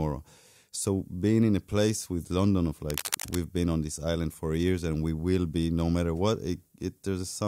so being in a place with London of like we've been on this island for years and we will be no matter what. It, it there's some